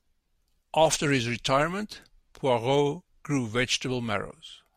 After his retirement, Poirot grew vegetable marrows.